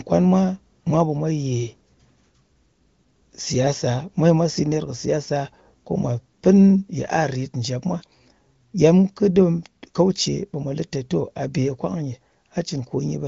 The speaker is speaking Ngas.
kwan-kwan mwā, mwa ɓe mwa yē siyasa, mwa ɓe mwa sit ner kɨ siyasa ko mwà pɨn yiar rit njèp mwa. Gyem kɨ ɗom kauce ɓe mwa lɨ te, a bē kwang nyɨ. A cɨn kò nyì ɓe